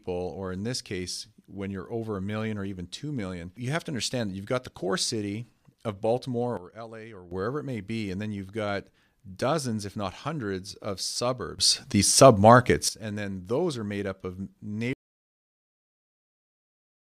or in this case when you're over a million or even 2 million, you have to understand that you've got the core city of Baltimore or LA or wherever it may be, and then you've got dozens, if not hundreds, of suburbs, these sub-markets, and then those are made up of neighborhoods.